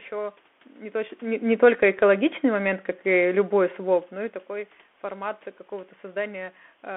еще не, точ, не, не только экологичный момент, как и любой своп, но и такой формат какого-то создания